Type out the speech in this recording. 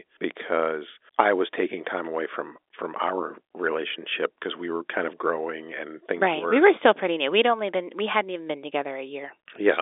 because I was taking time away from from our relationship because we were kind of growing and things Right. Were, we were still pretty new. We'd only been we hadn't even been together a year. Yeah.